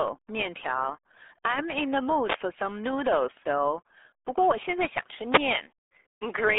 面条。I'm in the mood for some noodles though。不过我现在想吃面。Great